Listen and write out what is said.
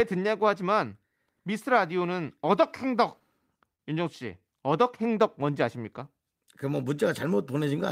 듣냐고 하지만 미스 라디오는 어덕행덕 윤정수 씨 어덕행덕 뭔지 아십니까? 그 뭐 문자가 잘못 보내진 거